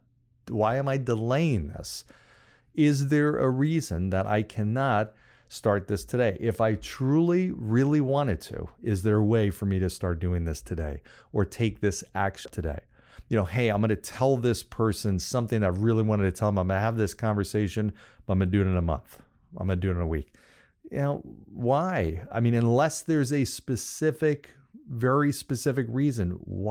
Why am I delaying this? Is there a reason that I cannot start this today. If I truly, really wanted to, is there a way for me to start doing this today or take this action today? You know, hey, I'm going to tell this person something I really wanted to tell them. I'm going to have this conversation, but I'm going to do it in a month. I'm going to do it in a week. You know, why? I mean, unless there's a specific, very specific reason why.